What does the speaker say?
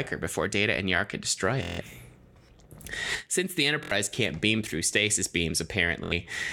Riker before Data and Yar can destroy it. Since the Enterprise can't beam through stasis beams, apparently,